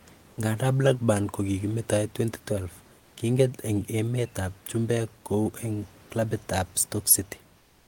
Nganda Blackburn kokikimetoen 2012, kinget eng emer ab chumbek kou eng klabit ab Stoke City.